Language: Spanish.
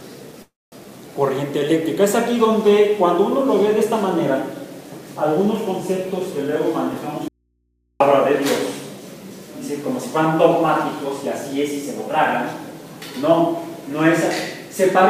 corriente eléctrica. Es aquí donde, cuando uno lo ve de esta manera, algunos conceptos que luego manejamos palabra de Dios, como si fueran dogmáticos y así es y se lo tragan, no, no es así. Se